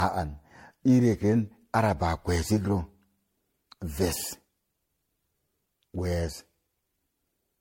aa an, ii rekren ara baar kweesikrə ves, wees